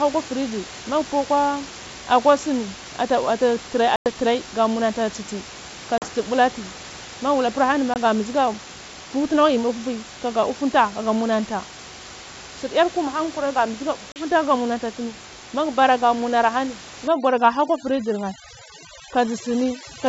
friji loku havatta tayga munanta ata tsitsi ka tsitsi bulati mawwlapa hanima ga mbigi putini akwa yimi ufi ufi kapa ufunta haga munanta suryar kum hanharari nga mbizi upunta ka munar tini magu mbora ga munar ahani magubara ga hau akwa frijr nhen kaɗzi sini ha